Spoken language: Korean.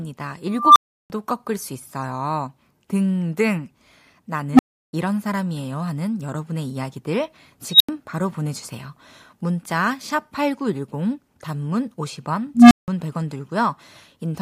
일곱 번도 꺾을 수 있어요. 등등. 나는 이런 사람이에요 하는 여러분의 이야기들 지금 바로 보내주세요. 문자 샵8910 단문 50원, 장문 100원 들고요.